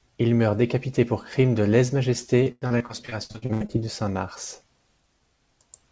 Il meurt décapité pour crime de lèse-majesté dans la conspiration du marquis de Cinq-Mars.